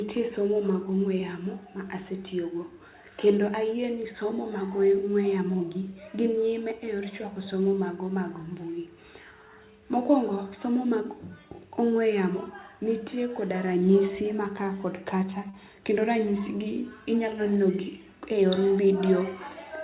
nitie somo mag ong'we yamo ma asetiyogo, kendo ayie ni somo mag ong'we yamogi gin nyime e yo chwako somo mago mag mbui. Mokwongo somo mag ong'we yamo nitie koda ranyisi ma ka kod kacha kendo ranyisigi inyalo nenogi e yor vidio